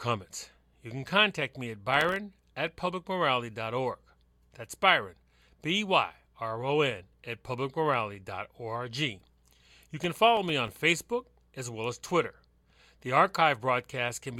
comments. You can contact me at byron at publicmorality.org. That's Byron, B Y R O N, at publicmorality.org. You can follow me on Facebook as well as Twitter. The archive broadcast can be